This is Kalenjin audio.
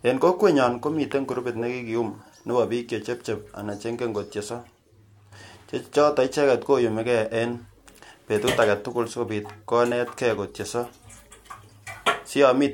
En kokwenyon komiten kurubit nekikiyum nebo bik chechepchep anan che ingen kotyeso ne choton koyumi gee en betu agetukul sikobit konet gee kotyeso, si yon miten